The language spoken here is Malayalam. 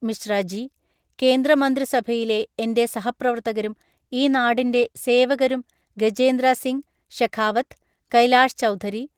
മിശ്ര ജി, കേന്ദ്രമന്ത്രി സഭയിലെ എൻ്റെ സഹപ്രവർത്തകരും ഈ നാടിൻ്റെ സേവകരും ഗജേന്ദ്ര സിംഗ് ഷെഖാവത്ത്, കൈലാഷ് ചൗധരി,